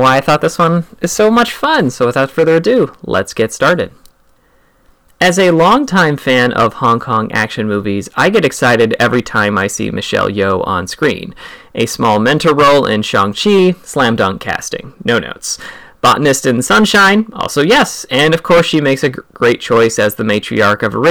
why I thought this one is so much fun. So, without further ado, let's get started. As a longtime fan of Hong Kong action movies, I get excited every time I see Michelle Yeoh on screen. A small mentor role in Shang-Chi, slam dunk casting, no notes botanist in Sunshine, also yes, and of course she makes a great choice as the matriarch of a